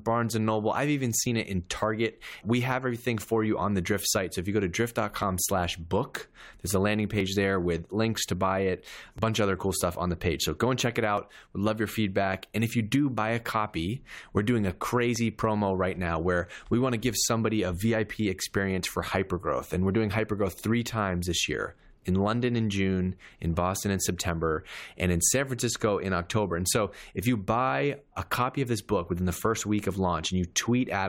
Barnes and Noble. I've even seen it in Target. We have everything for you on the Drift site. So if you go to drift.com slash book, there's a landing page there with links to buy it, a bunch of other cool stuff on the page. So go and check it out. Would love your feedback. And if you do buy a copy, we're doing a crazy promo right now where we want to give somebody a VIP experience for hypergrowth. And we're doing hypergrowth three times this year in London in June, in Boston in September, and in San Francisco in October. And so if you buy a copy of this book within the first week of launch and you tweet at